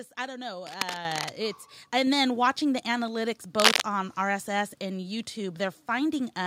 just i don't know uh it's and then watching the analytics both on rss and youtube they're finding